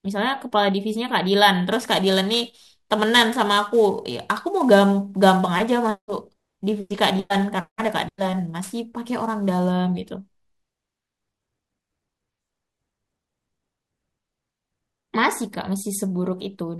misalnya kepala divisinya Kak Dilan, terus Kak Dilan nih temenan sama aku. Ya, aku mau gam gampang aja masuk divisi Kak Dilan karena ada Kak Dilan, masih pakai orang dalam gitu. Masih Kak, masih seburuk itu